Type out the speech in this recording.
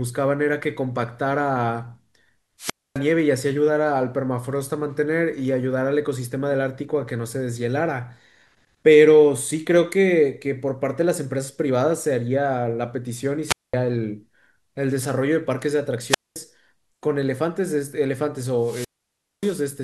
buscaban era que compactara nieve y así ayudara al permafrost a mantener y ayudar al ecosistema del Ártico a que no se deshielara. Pero sí creo que, que por parte de las empresas privadas se haría la petición y haría el, el desarrollo de parques de atracciones con elefantes, de este- elefantes o de este